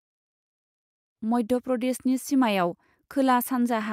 हाद'ती ओनसोलआ मध्य प्रदेशनि सीमायाव खोला सानजाहा